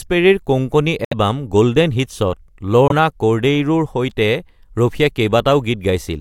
পেৰীৰ Konkani album golden হিটছত Lorna কৰ্ডেইৰোৰ সৈতে ৰফিয়ে কেইবাটাও গীত গাইছিল।